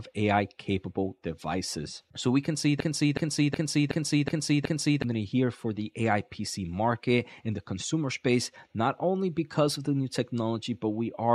AI capable devices devices. So we can see that opportunity here for the AI PC market in the consumer space, not only because of the new technology, but we are